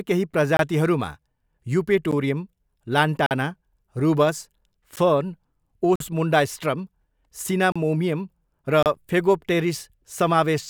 केही प्रजातिहरूमा Eupatorium, Lantana, Rubus, fern, Osmundastrum Cinnamomeum र फेगोप्टेरिस समावेश